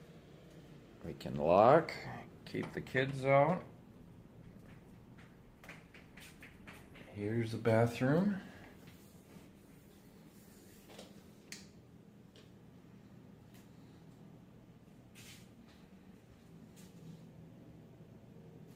We can lock, keep the kids out. Here's the bathroom.